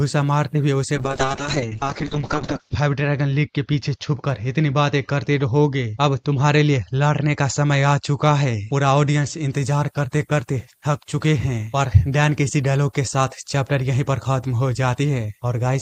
घुसा मारते हुए उसे बताता है आखिर तुम कब तक फाइव ड्रैगन लीग के पीछे छुप कर इतनी बातें करते रहोगे अब तुम्हारे लिए लड़ने का समय आ चुका है पूरा ऑडियंस इंतजार करते करते थक चुके हैं और डैन के इसी डायलॉग के साथ चैप्टर यहीं पर खत्म हो जाती है और गाइस